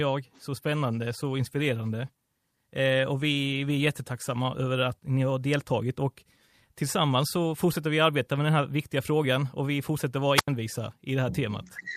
jag, så spännande, så inspirerande. Eh, och vi, vi är jättetacksamma över att ni har deltagit och tillsammans så fortsätter vi arbeta med den här viktiga frågan och vi fortsätter vara envisa i det här temat.